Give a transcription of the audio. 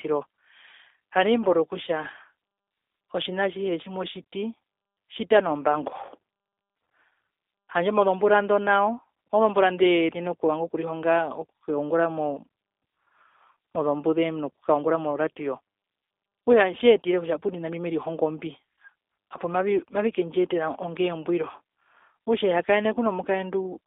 rari embo rokutja otjina atjihe tjimotjiti tjita nombango handje ozombura ozombura ndevanga okurihonga okukaungura mozo radio okutja etjetira kutja vakwetu ovina mbimerihongo mbi hapo mavi mavikendjiyetera ongee mbwiro okutja ehakaene kuno mukaendu